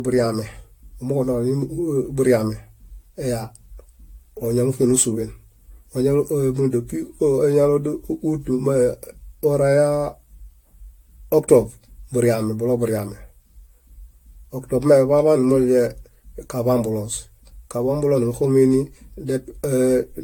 muiniburiame, omooġo noini buriame eyaa, oñamuṗe nósuḃen. Wáñalo- áa- módepi áa- éñalo de út waraya oktovr, buriame, buloburiame. Oktovr meḃaeḃaan numuɭie kaḃambuloos. Kaḃambulonumuxumuini de- éé-